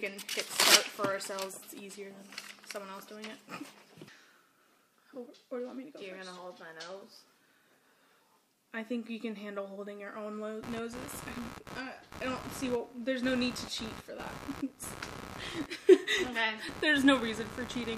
can hit start for ourselves. It's easier than someone else doing it. Or, do you want me to go You're going gonna hold my nose. I think you can handle holding your own lo- noses. I don't. Uh, I don't see what. There's no need to cheat for that. Okay. there's no reason for cheating